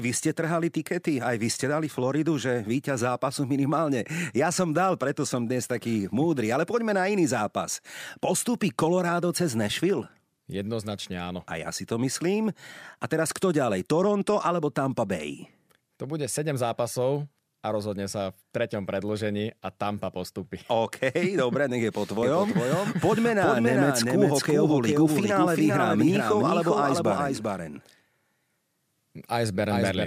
vy ste trhali tikety, aj vy ste dali Floridu, že víťaz zápasu minimálne. Ja som dal, preto som dnes taký múdry, ale poďme na iný zápas. Postupí Colorado cez Nashville? Jednoznačne áno. A ja si to myslím. A teraz kto ďalej? Toronto alebo Tampa Bay? To bude 7 zápasov a rozhodne sa v treťom predložení a Tampa postupí. OK, dobre, nech je po tvojom. Poďme na nemeckú hokejovú ligu. V finále vyhrá Mníchov alebo Eisbaren? Eisbaren Berlin.